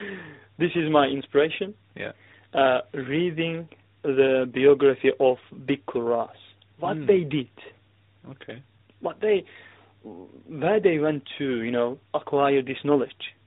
this is my inspiration. Yeah. Uh, reading the biography of Big what mm. they did. Okay. What they where they went to, you know, acquire this knowledge.